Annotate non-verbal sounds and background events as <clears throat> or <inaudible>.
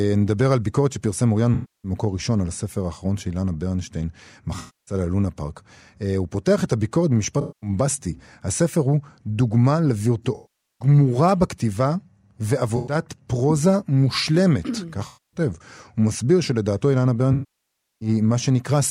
נדבר על ביקורת שפרסם אוריאן במקור ראשון על הספר האחרון של אילנה ברנשטיין, מחר ללונה פארק. אה, הוא פותח את הביקורת במשפט בומבסטי. הספר הוא דוגמה לווירטואוזיות גמורה בכתיבה ועבודת פרוזה מושלמת, <clears throat> ככה כותב. הוא מסביר שלדעתו אילנה ברנשטיין היא מה שנקרא